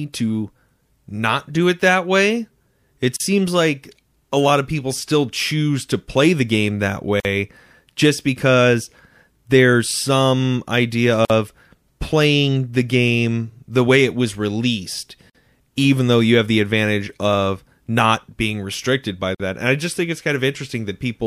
to not do it that way, it seems like a lot of people still choose to play the game that way just because there's some idea of playing the game the way it was released, even though you have the advantage of not being restricted by that. And I just think it's kind of interesting that people